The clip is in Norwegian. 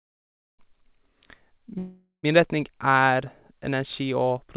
Min retning er energi- og